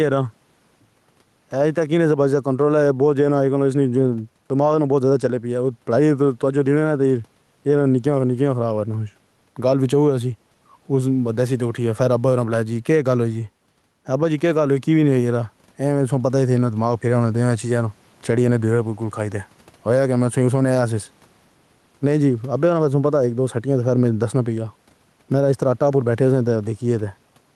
ہے نا؟ ایسی طاقت سے بچ کنٹرول بہت جانا ہے۔ اس نے دماغ نہ بہت زیادہ چلی۔ پورا دن نِکّی نِکّی خبر نہ۔ کال چہل اسی۔ اُس دن اُٹھی ہے پھر آپ بیٹھے جی کال ہوئی جی اب جی کے کال ہوئی کی نہیں ہو جاتا۔ ایسا پتہ نہیں تھا نا دماغ پھر جانے دیں چاہیے نا چڑھی جانے دیور بھول کھائی دے ہو یا نہیں جی اب پتہ ایک دو ستیاں پھر میں دست نہیں پیا میرا راتاپور بیٹھے دیکھیے تو